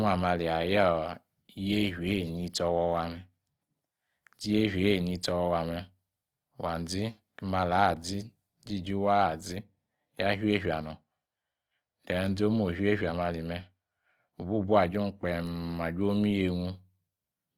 onwa- me ahia yor yefia ‘yi ni yistsi owowa'yi wanzi ijiji wa'azi na fia yefia nor then zomu ofia'yefia alime wubu bwajun kpee'm ajwomu yeinwu,